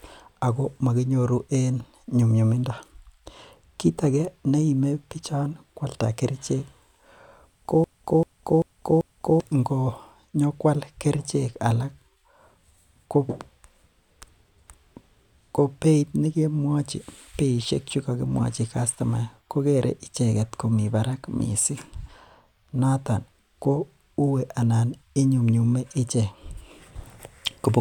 ak ko mokinyoru en nyumnyumindo, kiit akee neime biik kwalda kerichek ko ingonyokwal kerichek alaak ko beit nekemwochi beishek chekokimwochi customa kokere icheket komii barak mising noton ko uii anan inyumnyume ichek